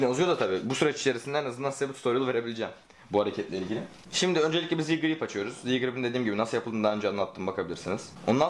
uzuyor da tabii. Bu süreç içerisinde en azından size bir tutorial verebileceğim bu hareketle ilgili. Şimdi öncelikle bir Z-grip açıyoruz. Z-grip'in dediğim gibi nasıl yapıldığını daha önce anlattım bakabilirsiniz. Ondan